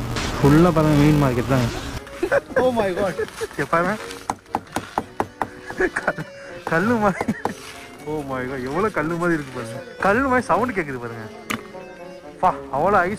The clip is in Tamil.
ஃபுல்லாக பாருங்கள் மீன் மார்க்கெட் தாங்க ஓ மை காட் கல் மாதிரி ஓ மை காட் எவ்வளோ கல் மாதிரி இருக்குது பாருங்க கல் மாதிரி சவுண்டு oh கேட்குது பாருங்க பா அவ்வளோ